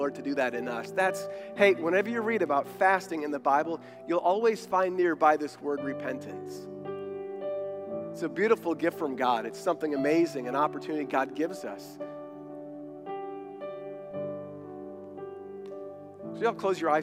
Lord to do that in us. That's, hey, whenever you read about fasting in the Bible, you'll always find nearby this word repentance. It's a beautiful gift from God. It's something amazing, an opportunity God gives us So, y'all close your eyes